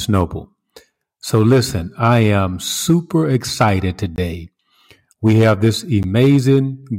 Noble. So, listen, I am super excited today. We have this amazing